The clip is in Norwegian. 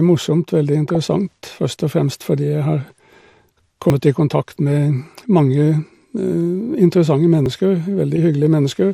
morsomt, veldig interessant, først og fremst fordi jeg har kommet i kontakt med mange interessante mennesker, veldig hyggelige mennesker.